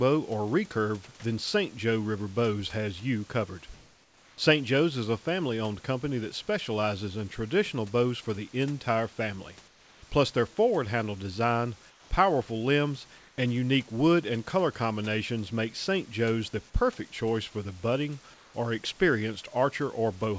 or recurve, then St. Joe River Bows has you covered. St. Joe's is a family owned company that specializes in traditional bows for the entire family. Plus, their forward handle design, Powerful limbs and unique wood and color combinations make St. Joe's the perfect choice for the budding or experienced archer or bow